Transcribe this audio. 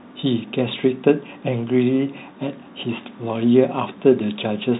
he gestured angrily at his lawyers after the judges